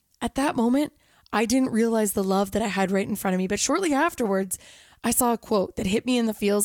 At that moment, I didn't realize the love that I had right in front of me, but shortly afterwards, I saw a quote that hit me in the feels